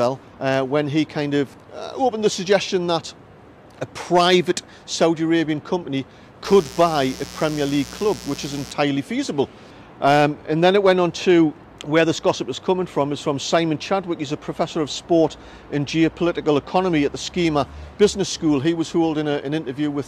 uh, when he kind of uh, opened the suggestion that a private Saudi Arabian company could buy a Premier League club, which is entirely feasible. Um, and then it went on to where this gossip is coming from is from Simon Chadwick. He's a professor of sport and geopolitical economy at the SKEMA Business School. He was holding a, an interview with